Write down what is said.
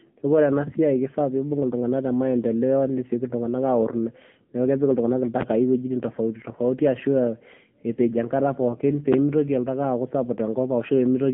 neku ore ena siai kifaa nibung iltungank te maendeleo nesioki iltunganak aor, neeku kepik iltunganak iltakai iwuejitin tofauti tofauti ashu, epej enkata pookin, pee mitoki oltaka aaku sapuk tenkop ashu pee mitoki